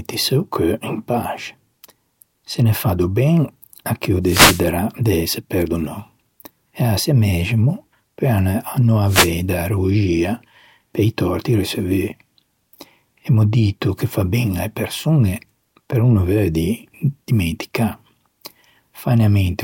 mettise o cheu in paxe. Se ne fa do ben a chi-o desidera de ëse perdonou e a sé mæximo pe no avei da rouxia pe-i tòrti riçevui. Emmo dito che fa ben a-e persoñe però o no veu dî dimenticâ. Fâne a mente